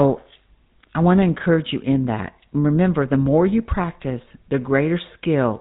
I want to encourage you in that. Remember, the more you practice, the greater skill